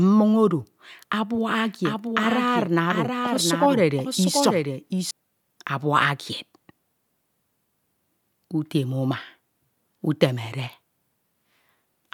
mmoñ oro abuakha kied ada aran oro osukhorede isọñ abuakha kied utem uma, utemere,